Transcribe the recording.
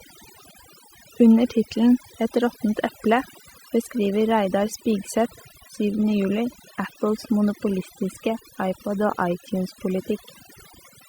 Under tittelen "Et råttent eple" beskriver Reidar Spigseth syvende juli Apples monopolistiske iPod- og iTunes-politikk.